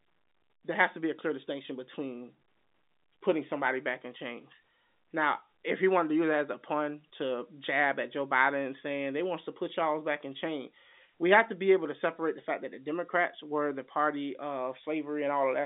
there has to be a clear distinction between putting somebody back in chains. Now, if he wanted to use that as a pun to jab at Joe Biden saying they wants to put y'all back in chains we have to be able to separate the fact that the Democrats were the party of slavery and all of that